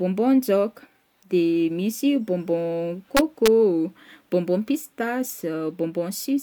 bonbon jok, de misy bonbon côcô ô, bonbons pistasy, bonbons